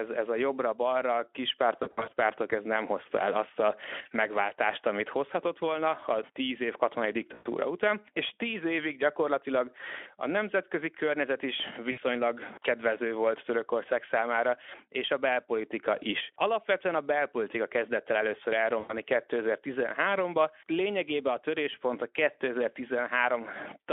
ez, ez a jobbra-balra, kispártok, nagypártok, ez nem hozta el azt a megváltást, amit hozhatott volna a tíz év katonai diktatúra után, és tíz évig gyakorlatilag a nemzetközi környezet is viszonylag kedvező volt Törökország számára, és a belpolitika is. Alapvetően a belpolitika kezdett el először elromlani 2013-ba, lényegében a töréspont a 2013